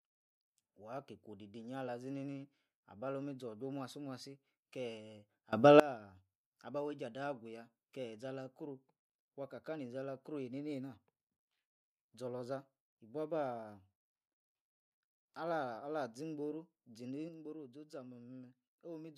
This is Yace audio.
wah-ki-kwo'h di dei inyi alazinini aba lo'oh me zor- ju omuaso-muasi, keeeh, abalaah, aba wueijei adah-agu-yah, keeh izala kro'oh, waka-ka nizala kro'oh einei-neina, zolozah, ibuabaah, ala, alah-zi-ingboru, zini-ingbo ru ozoza ah meh-meh, omi-sorju